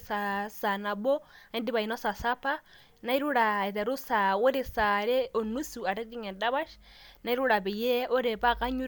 saa nabo aidipa ainosa sapa .nairura aiteru sa ore sa are onusu atijinga endapash nairura peyie kainyototo